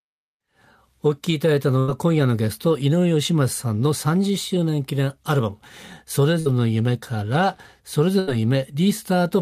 お聴きいただいたのは今夜のゲスト井上義正さんの30周年記念アルバム「それぞれの夢」から「それぞれの夢リスタート